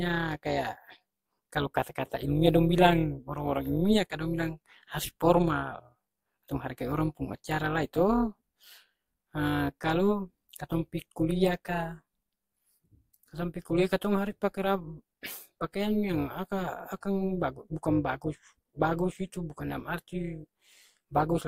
kayak kalo kata-kata ilmiah dong bilang orang-orang ilmiah ka dong bilang harus formal. Tong hargai orang pung acara lai to. Ha kalo katong pi kuliah ka, katong pi kuliah tu katong harus pake r pakeang yang aka akang ba bukang bagus, bagus itu bukan dalam arti bagus la